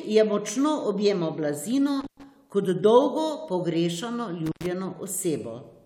je močno objemal blazino, kot dolgo pogrešano ljubljeno osebo.